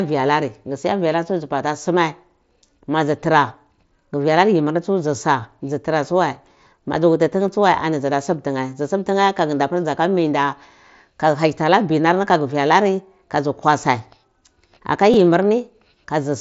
vi alari vialar tsun dzu bata sime madzi tra gi vialar yimir ni tsu dzusa dzurar tsuwae madzu wuti tinhe tsuya dza sub tinye dzu subtine to agi ndapir dza ka mi nda ka haita hari binar nar ga gi